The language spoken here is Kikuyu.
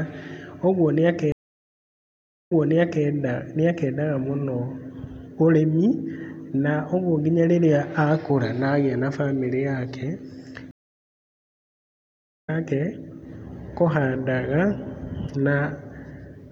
ũguo nĩakenda níĩkendaga ũrĩmi na ũguo nginya rĩrĩa akũra na agĩa na bamĩrĩ yake nake kũhandaga na